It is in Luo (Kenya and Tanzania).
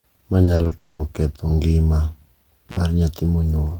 Manyalo ketho ngima mar nyathi monyuol,